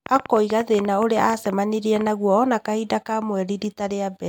Akauga thĩna ũrĩa acemanirie naguo ona kahinda ka mweri rita rĩa